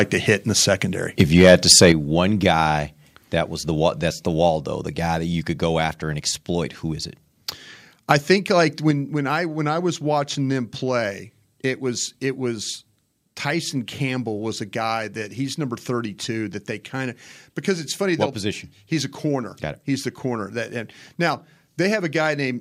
to hit in the secondary. If you had to say one guy that was the that's the Waldo, the guy that you could go after and exploit, who is it? I think like when when I when I was watching them play, it was it was Tyson Campbell was a guy that he's number 32 that they kind of because it's funny what position he's a corner got it he's the corner that and now they have a guy named